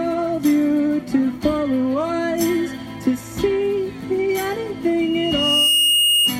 beautiful it was to see anything at all.